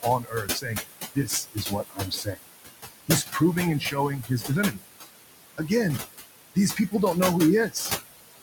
on earth saying, This is what I'm saying. He's proving and showing his divinity. Again, these people don't know who he is.